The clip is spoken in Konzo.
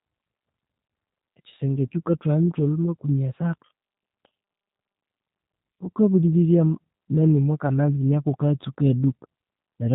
ekyisenge ekyo wukathuha mithwalhu makumi asathu wukabulilirya ambu nani mwakanamiya kuwukayatsuka heduka neryo